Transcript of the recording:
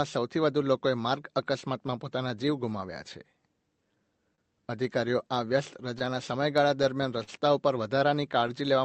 સૌથી વધુ લોકોએ માર્ગ અકસ્માતમાં પોતાના જીવ ગુમાવ્યા છે અધિકારીઓ આ વ્યસ્ત રજાના સમયગાળા દરમિયાન રસ્તા ઉપર વધારાની કાળજી લેવા